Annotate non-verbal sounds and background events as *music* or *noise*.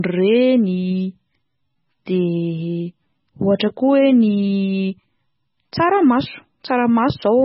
reny, de *hesitation* ohatra koa hoe ny *hesitation* tsaramaso, tsaramaso